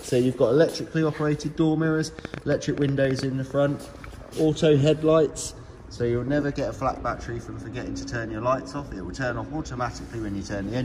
So you've got electrically operated door mirrors, electric windows in the front, auto headlights, so you'll never get a flat battery from forgetting to turn your lights off. It will turn off automatically when you turn the